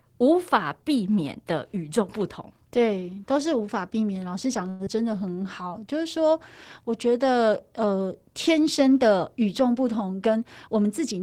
无法避免的与众不同。对，都是无法避免。老师讲真的很好，就是说，我觉得呃，天生的与众不同，跟我们自己